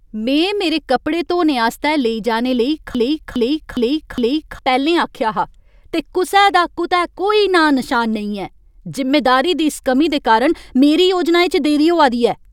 में मेरे कपड़े धोने आस्तै लेई जाने लेई पैह्लें आखेआ हा, ते कुसै दा कुतै कोई नांऽ नशान नेईं ऐ। जिम्मेदारी दी इस कमी दे कारण मेरी योजनाएं च देरी होआ दी ऐ!